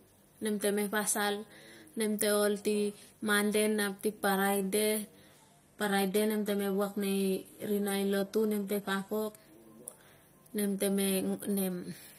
nemtame pasal nem te al monday nap ti friday friday nem te me me vuak nei rina i lotu nem te papok nem teme nem